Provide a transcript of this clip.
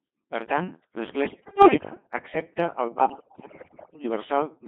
Per tant, l'Església Catòlica accepta el Papa com a cap universal